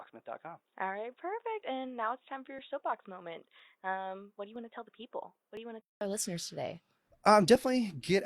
All right, perfect. And now it's time for your soapbox moment. Um, what do you want to tell the people? What do you want to tell our listeners today? Um, definitely get